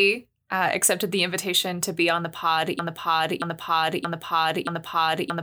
uh, accepted the invitation to be on the pod,